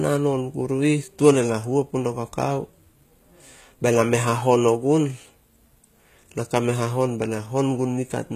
hanon kuru ih, tuan e na huo puno kakao. Be na m hahon ogun, na ka me hahon be na hon gun nika